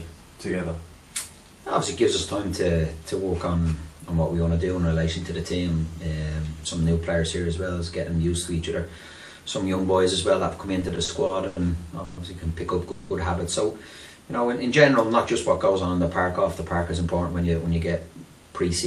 together? Obviously, it gives us time to to work on and what we want to do in relation to the team. Um, some new players here as well is getting used to each other. Some young boys as well have come into the squad and obviously can pick up good habits. So, you know, in, in general, not just what goes on in the park, off the park is important when you when you get pre-season,